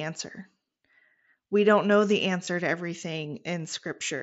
answer. We don't know the answer to everything in scripture.